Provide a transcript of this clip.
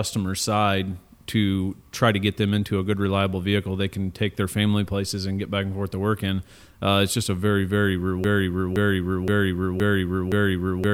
customer side to try to get them into a good, reliable vehicle they can take their family places and get back and forth to work in. Uh, it's just a very, very rewarding